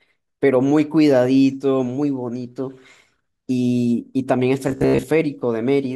pero muy cuidadito, muy bonito, y, y también está el teleférico de Mérida,